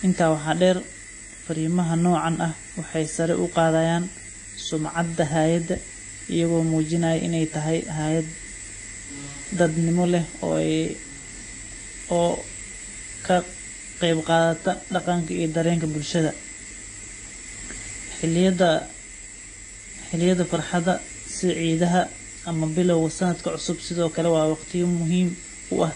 inta waxa deer fariimaha nocaan ah waxay sara ugu qadhayaan sumcada hayada iyago mujinaya inay tahay hayad dadnimo leh oo kaqeyb qadhata dhaqanka iya dareenka bulashadha. Xiliyada farxada sidhi cidhaha ama bilawga sanadka cusub sidhokale wa waqtiya muhim u ah